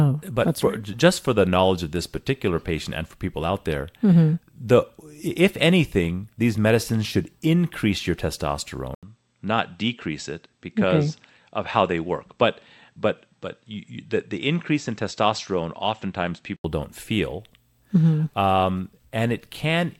oh, but for, just for the knowledge of this particular patient and for people out there, mm-hmm. the if anything, these medicines should increase your testosterone, not decrease it because okay. of how they work. But but but you, you, the, the increase in testosterone oftentimes people don't feel. Mm-hmm. Um, and it can